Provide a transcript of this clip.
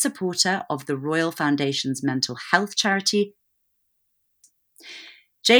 supporter of the Royal Foundation's mental health charity,